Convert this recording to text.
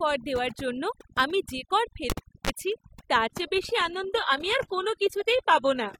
কর দেওয়ার জন্য আমি যে কর ফেরত পেয়েছি তার চেয়ে বেশি আনন্দ আমি আর কোনও কিছুতেই পাব না।